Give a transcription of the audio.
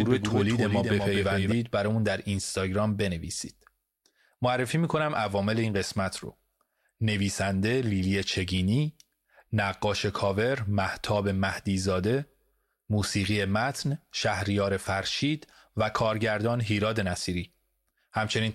به گروه تولید ما بپیوندید برامون در اینستاگرام بنویسید معرفی میکنم عوامل این قسمت رو نویسنده لیلی چگینی نقاش کاور محتاب مهدیزاده موسیقی متن شهریار فرشید و کارگردان هیراد نصیری همچنین